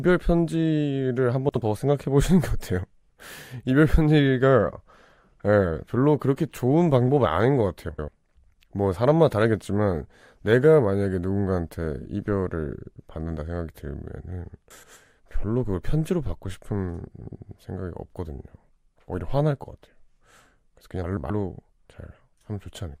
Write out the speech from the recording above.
이별 편지를 한 번 더 생각해 보시는 게 어때요? 이별 편지가 예, 별로 그렇게 좋은 방법은 아닌 것 같아요. 뭐 사람마다 다르겠지만 내가 만약에 누군가한테 이별을 받는다 생각이 들면은 별로 그걸 편지로 받고 싶은 생각이 없거든요. 오히려 화날 것 같아요. 그래서 그냥 말로 잘 하면 좋지 않을까요?